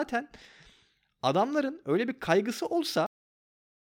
Zaten adamların öyle bir kaygısı olsa